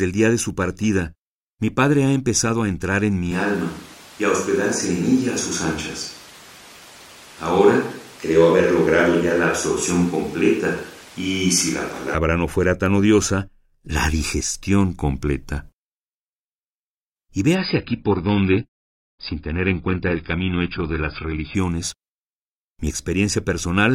el día de su partida, mi padre ha empezado a entrar en mi alma y a hospedarse en ella a sus anchas. Ahora Creo haber logrado ya la absorción completa y, si la palabra no fuera tan odiosa, la digestión completa. Y véase aquí por donde, sin tener en cuenta el camino hecho de las religiones, mi experiencia personal